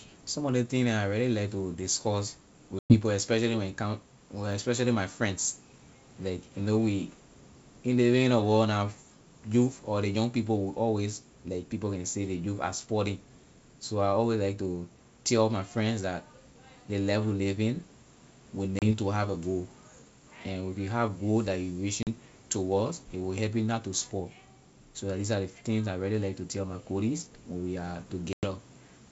Some of ley thing neh I really to discuss with people especially when it come especially my friends like you know we living in a world now youth or the young people will always like people can say the youth are spoiling so I always like to tell my friends that the life we living we need to have a goal and if you have goal that you reaching toward it will help you not to spoil so these are the things that I really like to tell my colleagues when we are together.